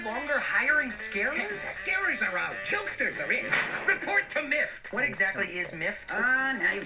longer hiring scarers? scarers are out. Jokesters are in. Report to MIFT. What exactly is MIFT? Ah, uh, now you've